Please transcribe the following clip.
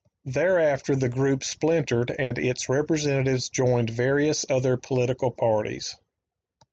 Thereafter the group splintered and its representatives joined various other political parties.